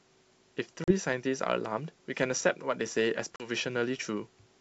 if three scientists are alarmed we can accept what they say as provisionally true